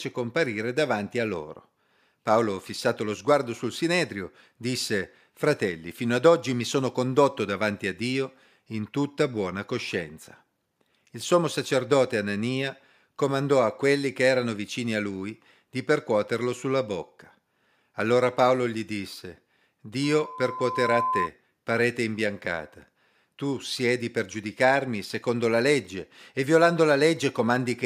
comparire davanti a loro. Paolo, fissato lo sguardo sul Sinedrio, disse Fratelli, fino ad oggi mi sono condotto davanti a Dio in tutta buona coscienza. Il sommo sacerdote Anania comandò a quelli che erano vicini a lui di percuoterlo sulla bocca. Allora Paolo gli disse Dio percuoterà te, parete imbiancata. Tu siedi per giudicarmi secondo la legge e violando la legge comandi che